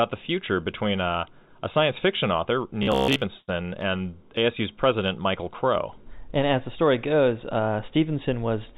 the future between uh, a science fiction author, Neal Stephenson, and ASU's president, Michael Crow. And as the story goes, uh, Stephenson was